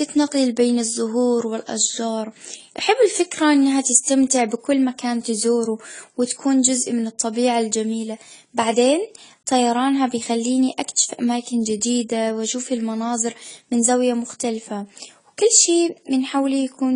تتنقل بين الزهور والاشجار أحب الفكرة انها تستمتع بكل مكان تزوره وتكون جزء من الطبيعة الجميلة بعدين طيرانها بيخليني اكتشف أماكن جديدة واشوف المناظر من زاوية مختلفة. وكل شيء من حولي يكون